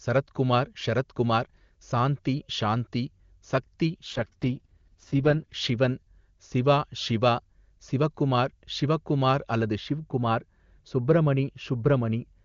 சரத்குமார் ஷரத்குமார், சாந்தி ஷாந்தி, சக்தி ஷக்தி, சிவன் ஷிவன், சிவா ஷிவா, சிவகுமார் ஷிவகுமார் அல்லது ஷிவ்குமார், சுப்ரமணி ஷுப்ரமணி,